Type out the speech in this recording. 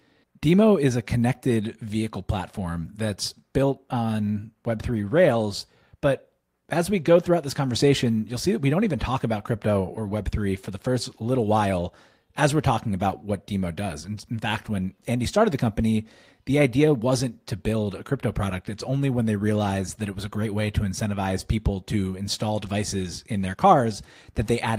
Dimo is a connected vehicle platform that's built on Web3 Rails, but as we go throughout this conversation, you'll see that we don't even talk about crypto or Web3 for the first little while as we're talking about what Dimo does. And in fact, when Andy started the company, the idea wasn't to build a crypto product. It's only when they realized that it was a great way to incentivize people to install devices in their cars that they added